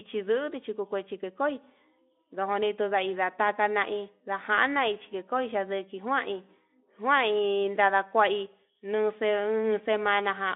ndichi luu ndichi kuu kuechi ndikoi nduni tundai, ndatata nai ndajanai ndichikoi ndaluu yikinjuin njuain ndada kuai nuse nusemana jan